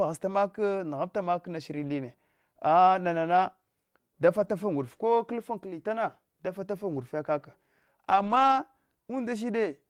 paghavsate mak ngh afta mak nghaffta mak masharidina a nanana da fatafangudufe ko klffin kl tana da fatafa ngu ddufa kaka ama umla shide